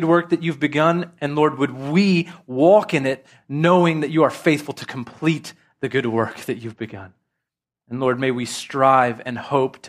work that you've begun? And Lord, would we walk in it knowing that you are faithful to complete the good work that you've begun? And Lord, may we strive and hope to